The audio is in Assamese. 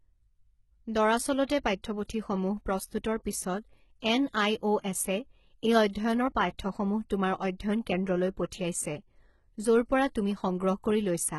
দৰাচলতে পাঠ্যপুথিসমূহ প্ৰস্তুতৰ পিছত এন আই অ এছে এই অধ্যয়নৰ পাঠ্যসমূহ তোমাৰ অধ্যয়ন কেন্দ্ৰলৈ পঠিয়াইছে য ৰ পৰা তুমি সংগ্ৰহ কৰি লৈছা।